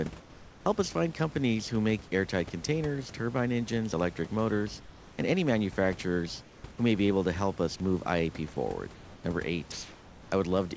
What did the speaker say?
Help us find companies who make airtight containers, turbine engines, electric motors, and any manufacturers who may be able to help us move IAP forward. Number eight, I would love to